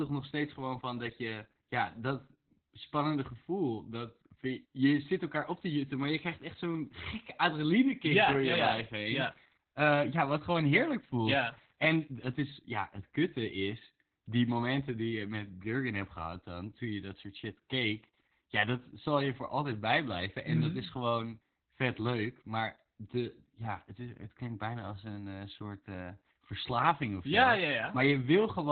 toch nog steeds gewoon van dat je ja, dat spannende gevoel. Dat je zit elkaar op te jutten, maar je krijgt echt zo'n gekke adrenaline kick door je ja, lijf heen. Ja. Eh, ja, wat gewoon heerlijk voelt. En het is, ja, het kutte is, die momenten die je met Jurgen hebt gehad dan, toen je dat soort shit keek, ja, dat zal je voor altijd bijblijven. En dat mhm. is gewoon vet leuk, maar de, ja, het, is, het klinkt bijna als een eh, soort... Eh, verslaving of zo. Ja, ja, ja. Maar je wil gewoon